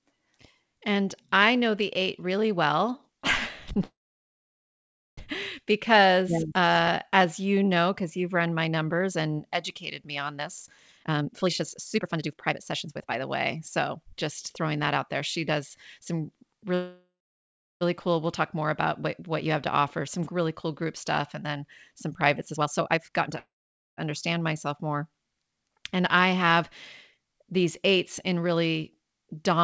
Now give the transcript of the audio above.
And I know the eight really well because, uh, as you know, because you've run my numbers and educated me on this, um, Felicia's super fun to do private sessions with, by the way. So just throwing that out there. She does some really cool. We'll talk more about what, what you have to offer, some really cool group stuff, and then some privates as well. So I've gotten to understand myself more. And I have these eights in really